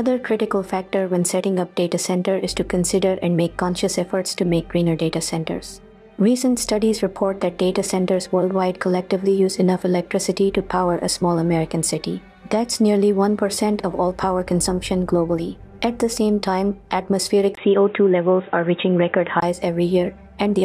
Another critical factor when setting up data center is to consider and make conscious efforts to make greener data centers. Recent studies report that data centers worldwide collectively use enough electricity to power a small American city. That's nearly 1% of all power consumption globally. At the same time, atmospheric CO2 levels are reaching record highs every year, and the